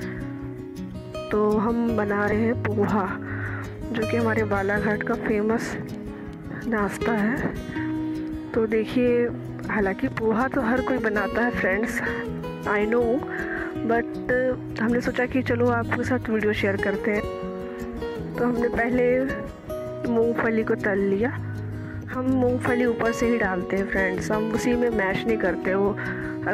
तो हम बना हैं पोहा जो कि हमारे बालाघाट का फेमस नाश्ता है तो देखिए हालांकि पोहा तो हर कोई बनाता है फ्रेंड्स आई नो बट हमने सोचा कि चलो आपके साथ वीडियो शेयर करते तो हमने पहले मूंगफली को तल लिया हम मूंगफली ऊपर से ही डालते हैं फ्रेंड्स हम उसी में मैश नहीं करते वो